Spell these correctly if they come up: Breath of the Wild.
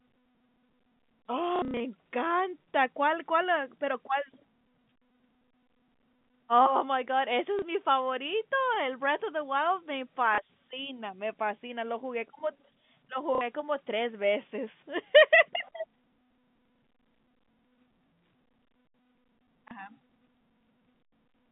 Oh, me encanta. ¿Cuál, cuál, eh, pero cuál? Oh my God, ese es mi favorito. El Breath of the Wild me fascina, me fascina. Lo jugué como, lo jugué como tres veces. Ajá.